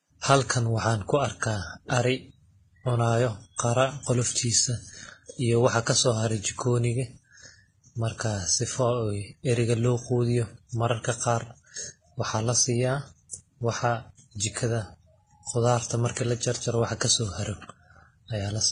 Halkan waxaan ku arkaa ari cunaayo qara qoloftiisa iyo waxa kasoo hare jikooniga ,markaa sifa ooy ariga loo quudiyo, mararka qaar waxaa lasiyaa waxa jikada, qudaarta marki la jarjaro waxa kasoo haro, ayaa la